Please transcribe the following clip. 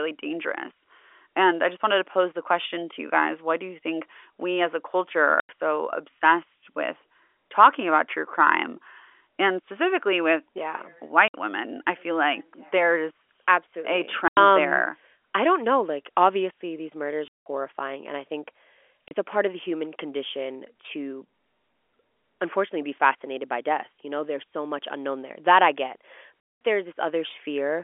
really dangerous. And I just wanted to pose the question to you guys why do you think we as a culture are so obsessed with talking about true crime? And specifically with yeah. white women, I feel like there's absolutely a trend um, there. I don't know. Like, obviously, these murders horrifying. And I think it's a part of the human condition to unfortunately be fascinated by death. You know, there's so much unknown there. That I get. But there's this other sphere